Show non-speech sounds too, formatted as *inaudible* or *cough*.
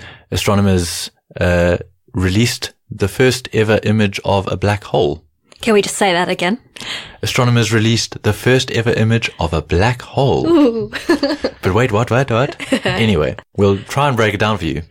astronomers uh, released the first ever image of a black hole. Can we just say that again? Astronomers released the first ever image of a black hole. *laughs* but wait, what, what, what? anyway, we'll try and break it down for you.